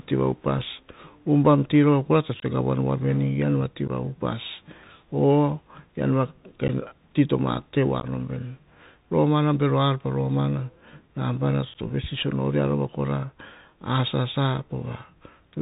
tsoe voavini ean va upas. Ubam ti rova kora tsah tsoe voa veni ean va tiva upas. O ean va kaen ti to ma tenoa nom beri. Romana beroar to romana ambara so ve siso no rior rovo ra kora, a sasa rova